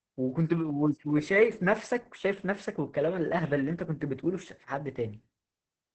وكنت ب... و- وشايف نفسك شايف نفسك والكلام الأهبل اللي انت كنت بتقوله في ش- في حد تاني